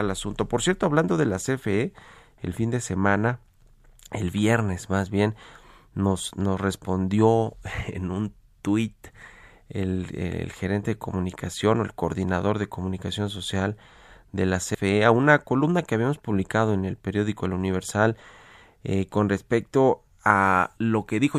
el asunto. Por cierto, hablando de la CFE, el fin de semana, el viernes más bien, nos, nos respondió en un tuit el, gerente de comunicación o el coordinador de comunicación social de la CFE a una columna que habíamos publicado en el periódico El Universal eh, con respecto a lo que dijo